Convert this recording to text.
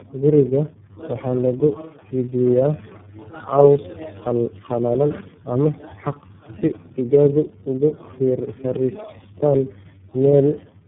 guriga waxaa lagu fidiyaa caws qalalan ama xaaq, si digaagu ugu fariistaan meel